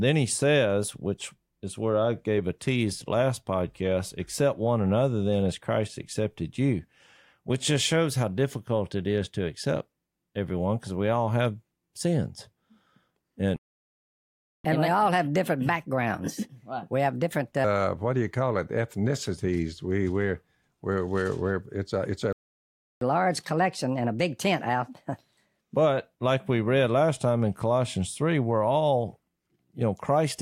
Then he says, which is where I gave a tease last podcast, accept one another then as Christ accepted you, which just shows how difficult it is to accept everyone because we all have sins. And, and we may, all have different backgrounds. What? We have different. Uh, what do you call it? Ethnicities. We we're we're we're, we're it's a it's a large collection and a big tent out. but like we read last time in Colossians three, we're all, you know, Christ